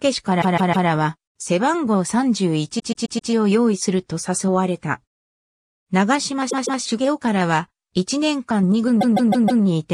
史からは、背番号31を用意すると誘われた。長島茂雄からは、1年間2軍にいて、